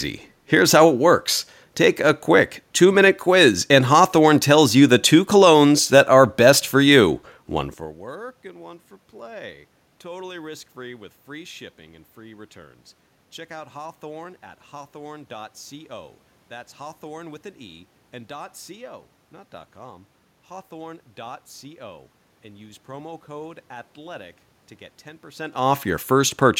easy. Here's how it works. Take a quick two minute quiz, and Hawthorne tells you the two colognes that are best for you one for work and one for play. Totally risk free with free shipping and free returns. Check out Hawthorne at hawthorne.co. That's Hawthorne with an E and .co, not .com, hawthorne.co. And use promo code ATHLETIC to get 10% off your first